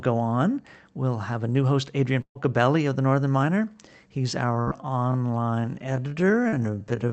go on. We'll have a new host, Adrian Pocobelli of the Northern Miner. He's our online editor and a bit of a